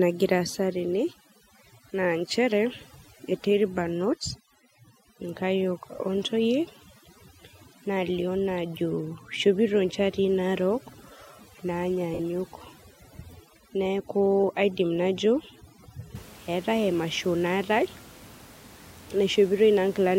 nagiraa aasa tene naa nchere etii irbarnot nkayiok ontoyie nalio ajo eishopito nalio naa ajo eishopito nchatii naarok neeku aidim najo eeta emasho naatae naishopitoi naa nkilani